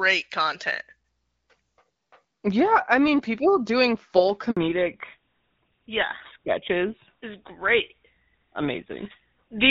great content. Yeah, I mean people doing full comedic yeah sketches is great. Amazing. Do